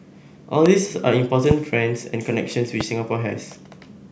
all these are important friends and connections which Singapore has